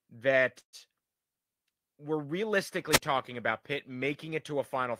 that we're realistically talking about Pitt making it to a Final